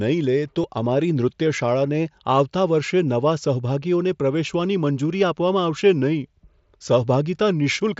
નહીં લે, તો અમારી નૃત્ય શાળાને આવતા વર્ષે નવા સહભાગીઓને પ્રવેશવાની મંજૂરી આપવામાં આવશે નહીં. સહભાગિતા નિઃશુલ્ક